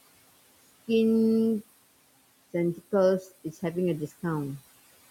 Skin Ceuticals is having a discount